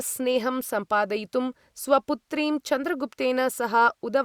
स्नेहं सम्पादयितुं स्वपुत्रीं चन्द्रगुप्तेन सह